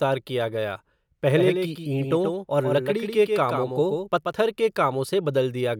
विस्तार किया गया, पहले की ईंटों और लकड़ी के कामों को पत्थर के कामों से बदल दिया